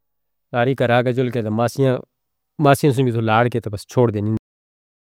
آری کراہا کے جلکے۔ مسیاں سن بھی تو لاد کے تو بس چھوڑ دی۔